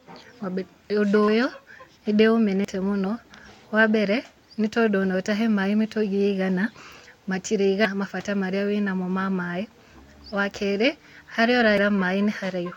Wambe ũndũ ũyũ, nĩndĩũmenete mũno, wambere nĩ tondũ ona ũtahe maĩ mĩtungi ĩigana, matirĩigana mabata marĩa wĩnamo ma maĩ, wa kerĩ, harĩa ũragĩra maĩ nĩ haraihu,